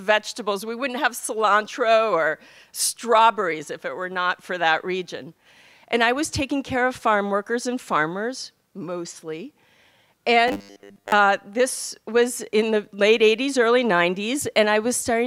vegetables. We wouldn't have cilantro or strawberries if it were not for that region. And I was taking care of farm workers and farmers, mostly, and uh, this was in the late 80s, early 90s, and I was starting